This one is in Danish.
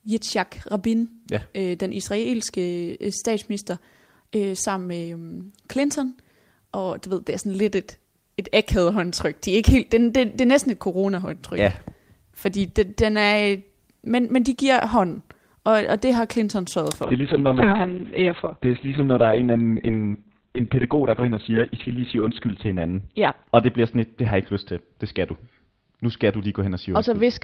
Yitzhak Rabin, ja. øh, den israelske øh, statsminister, øh, sammen med øh, Clinton. Og du ved, det er sådan lidt et, et akavet håndtryk. De er ikke helt, det, det, det er næsten et corona-håndtryk. Ja. Fordi det, den er... Øh, men, men de giver hånd. Og, og det har Clinton sørget for. Det er ligesom, når man, tager han ære for. Det er ligesom, når der er en, anden, en, en pædagog, der går hen og siger, I skal lige sige undskyld til hinanden. Ja. Og det bliver sådan et, det har jeg ikke lyst til. Det skal du. Nu skal du lige gå hen og sige undskyld. Og så visker